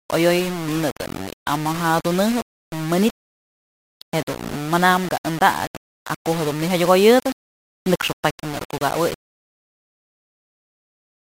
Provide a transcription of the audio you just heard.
ayoy nëkë në'amajadunëjëp manytë jedun mana ka'a andakëp a ko'o jedun nëjadyëkoyëdë nëkxëp pakya nëkë kukawëy.